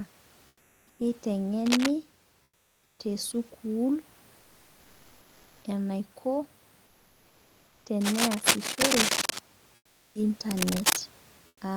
kiteng'eni te sukul enaiko tenayasishore internet